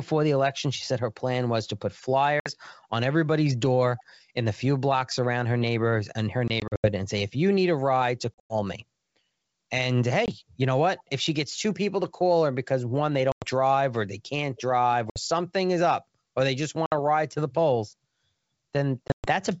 before the election she said her plan was to put flyers on everybody's door in the few blocks around her neighbors and her neighborhood and say if you need a ride to call me and hey, you know what? If she gets two people to call her because one, they don't drive or they can't drive something is up or they just want to ride to the polls, then then that's a